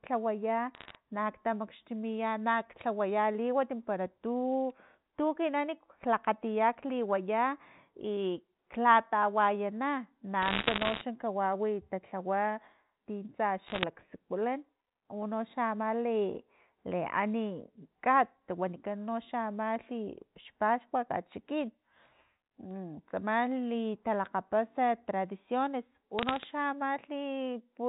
naklhawaya naktamakxtumiya nak lhawata liwat para tu- tu ekinan klakgatiya kliwaya i latawayana nanuntsa noxa kawawi talhawa tintsa xalak sikulan unoxa amalhi leani kat wanikan xa ama amalhi xpaxkua kachikin ntsamalhi talakgapas tradiciones unoxa amalhi